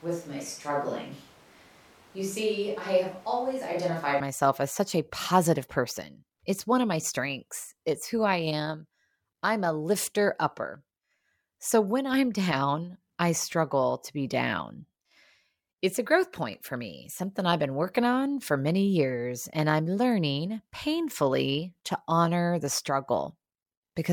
with my struggling. You see, I have always identified myself as such a positive person. It's one of my strengths, it's who I am. I'm a lifter upper. So when I'm down, I struggle to be down. It's a growth point for me, something I've been working on for many years, and I'm learning painfully to honor the struggle because